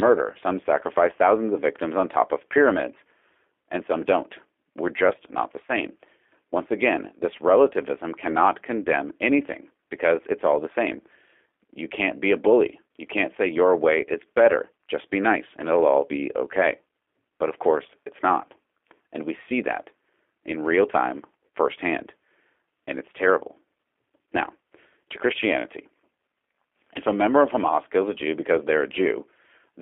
murder, some sacrifice thousands of victims on top of pyramids, and some don't. We're just not the same. Once again, this relativism cannot condemn anything because it's all the same. You can't be a bully. You can't say your way is better. Just be nice and it'll all be okay. But of course, it's not. And we see that in real time, firsthand. And it's terrible to Christianity. If a member of Hamas kills a Jew because they're a Jew,